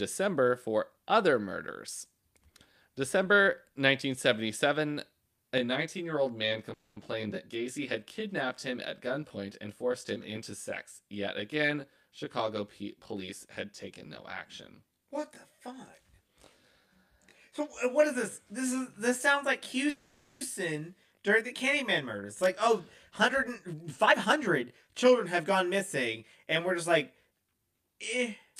December for other murders. December 1977, a 19 year old man complained that Gacy had kidnapped him at gunpoint and forced him into sex. Yet again, Chicago P- police had taken no action. What the fuck? So uh, what is this? This is this sounds like Houston during the Candyman murders. Like, oh, 100, 500 children have gone missing, and we're just like, eh. They were like,